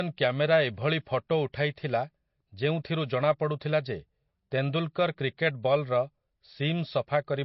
camera ଏଭଳି photo ଉଠାଇଥିଲା ଯେଉଁଥିରୁ ଜଣାପଡ଼ୁଥିଲା ଯେ ତେନ୍ଦୁଲ୍‌କର୍‌ କ୍ରିକେଟ୍ ବଲ୍‌ର ସିମ୍ ସଫା